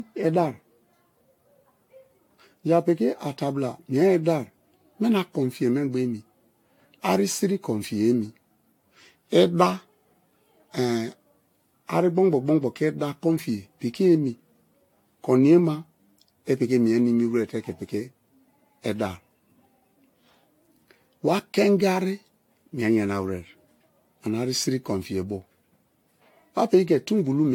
idari, japu piki atabila mie idari mina konfiye mengba emi, ari siri, kon fiye emi, idari ari gbon gbon ke idari konfiye piki emi koniye ma i piki mie nimi were te piki idari. Wa kenge ari mie yanawere ane ari siri konfiye bo wapiki ke̱ tu̱ ibulu